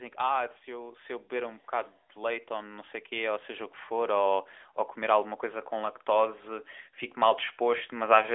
que ah, se eu, se eu beber um bocado de leite ou não sei o quê, ou seja o que for, ou, ou comer alguma coisa com lactose, fico mal disposto, mas às